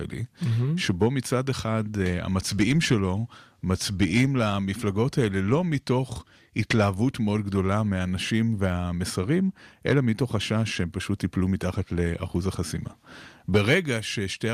mm-hmm. שבו מצד אחד המצביעים שלו מצביעים למפלגות האלה לא מתוך... התלהבות מאוד גדולה מהאנשים והמסרים, אלא מתוך חשש שהם פשוט ייפלו מתחת לאחוז החסימה. ברגע ששתי